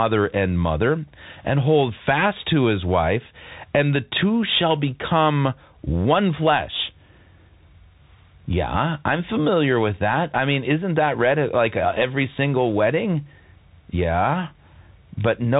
and mother and hold fast to his wife, and the two shall become one flesh. Yeah, I'm familiar with that. I mean, isn't that read at like uh, every single wedding? Yeah. But note